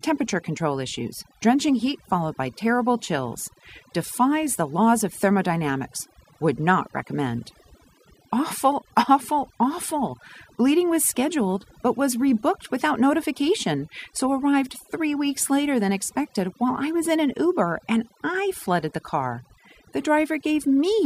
temperature control issues, drenching heat followed by terrible chills, defies the laws of thermodynamics, would not recommend. Awful, awful, awful. Bleeding was scheduled, but was rebooked without notification, so arrived three weeks later than expected while I was in an Uber and I flooded the car. The driver gave me